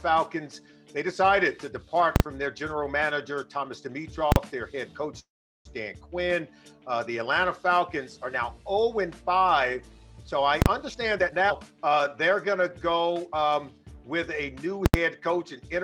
Falcons they decided to depart from their general manager Thomas Dimitroff, their head coach Dan Quinn. Uh, the Atlanta Falcons are now 0 5, so I understand that now uh, they're going to go um, with a new head coach, an